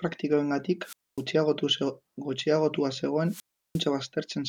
praktikoengatik gutxiagotua zegoen baztertzen